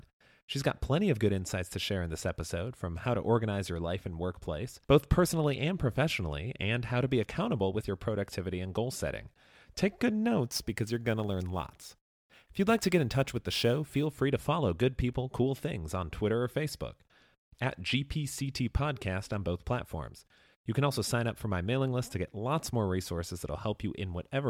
She's got plenty of good insights to share in this episode from how to organize your life and workplace, both personally and professionally, and how to be accountable with your productivity and goal setting. Take good notes because you're going to learn lots. If you'd like to get in touch with the show, feel free to follow Good People Cool Things on Twitter or Facebook at GPCT Podcast on both platforms. You can also sign up for my mailing list to get lots more resources that'll help you in whatever